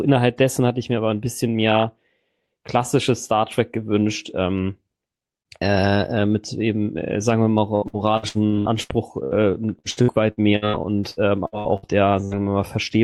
innerhalb dessen hatte ich mir aber ein bisschen mehr klassisches Star Trek gewünscht. Ähm, äh, äh, mit eben, äh, sagen wir mal, moralischem Anspruch äh, ein Stück weit mehr und ähm, aber auch der, sagen wir mal,